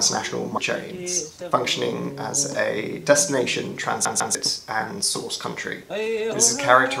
transnational chains, functioning as a destination, transit and source country. This is characterised